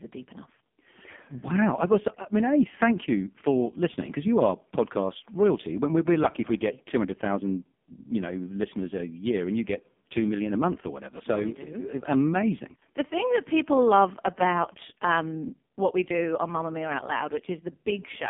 are deep enough. Wow. I was. I mean, a thank you for listening because you are podcast royalty. When we're, we're lucky if we get two hundred thousand, you know, listeners a year, and you get two million a month or whatever. So amazing. The thing that people love about um, what we do on Mamamia Out Loud, which is the big show